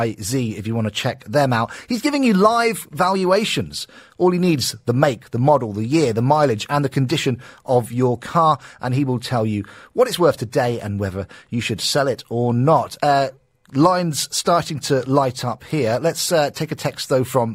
if you want to check them out. He's giving you live valuations. All he needs the make, the model, the year, the mileage, and the condition of your car, and he will tell you what it's worth today and whether you should sell it or not. Uh, lines starting to light up here. Let's uh, take a text though from